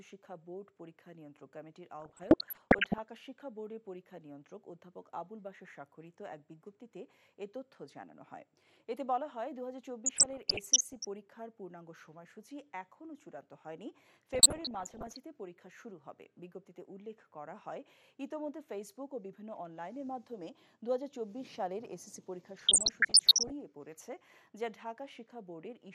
আন্তঃশিক্ষা board পরীক্ষা নিয়ন্ত্রক কমিটির আহ্বায়ক ও ঢাকা শিক্ষা বোর্ডের পরীক্ষা নিয়ন্ত্রক অধ্যাপক আবুল বাসার স্বাক্ষরিত এক বিজ্ঞপ্তিতে এ তথ্য জানানো হয় এতে বলা হয় দু সালের এসএসসি পরীক্ষার পূর্ণাঙ্গ সময়সূচি এখনও চূড়ান্ত হয়নি ফেব্রুয়ারির মাঝামাঝিতে পরীক্ষা শুরু হবে বিজ্ঞপ্তিতে উল্লেখ করা হয় ইতোমধ্যে ফেসবুক ও বিভিন্ন অনলাইনের মাধ্যমে দু সালের এসএসসি পরীক্ষার সময়সূচি ছড়িয়ে পড়েছে যা ঢাকা শিক্ষা বোর্ডের